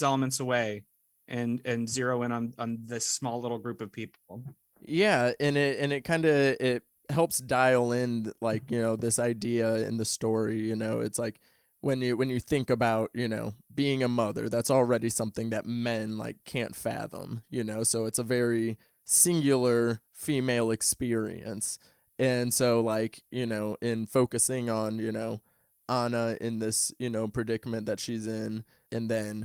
elements away and and zero in on on this small little group of people. Yeah, and it and it kind of it helps dial in like you know this idea in the story. You know, it's like when you when you think about you know being a mother, that's already something that men like can't fathom. You know, so it's a very singular female experience. And so, like, you know, in focusing on, you know, Anna in this, you know, predicament that she's in, and then,